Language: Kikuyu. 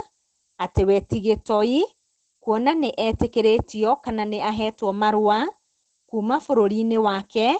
atĩ we tigĩtoi, kwona nĩ etĩkĩritio kana nĩ ahetwo marũa kuuma bũrũri-inĩ wake,